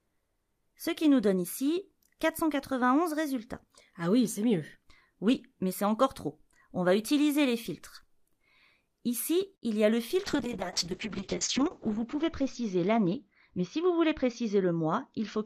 Ce qui nous donne ici 491 résultats. Ah oui, c'est mieux. Oui, mais c'est encore trop. On va utiliser les filtres. Ici, il y a le filtre des dates de publication où vous pouvez préciser l'année, mais si vous voulez préciser le mois, il faut